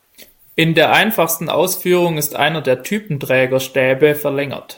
In der einfachsten Ausführung ist einer der Typenträger-Stäbe verlängert.